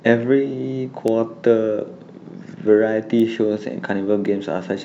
every quarter variety shows and carnival games are such